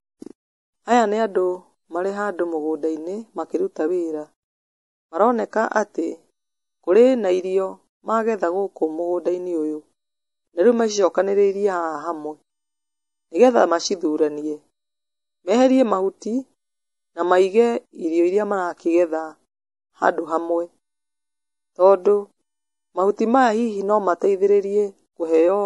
Aya nĩ andũ marĩ handũ mũgũnda -inĩ makĩruta wĩra. Maroneka atĩ kũrĩ na irio magetha gũkũ mũgũnda-inĩ ũyũ. Na rĩu macicokanĩrĩirie haha hamwe nĩgetha macithuranie. Meherie mahuti, na maige irio iria marakĩgetha, handũ hamwe. Tondũ, mahuti maya hihi nomateithĩrĩrie kũheo